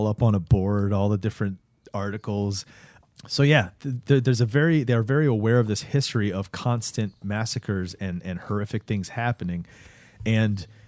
up on a board, all the different articles. So yeah, th- th- there's a very they are very aware of this history of constant massacres and and horrific things happening, and